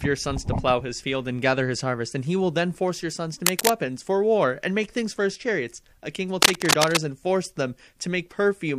your sons to plow his field and gather his harvest, and he will then force your sons to make weapons for war and make things for his chariots. A king will take your daughters and force them to make perfume